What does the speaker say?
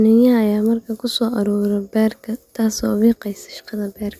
Xaniinyaha ayaa markaa ku soo urura beerka, taas oo wiiqaysa shaqada beerka.